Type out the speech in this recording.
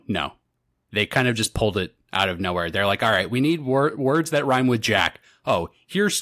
no. They kind of just pulled it out of nowhere. They're like, all right, we need wor- words that rhyme with Jack. Oh, here's